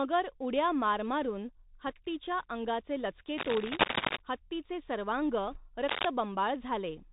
मगर उड्या मारमारुन हत्तीच्या अंगाचे लचके तोडी, हत्तीचे सर्वांग रक्तबंबाळ झाले.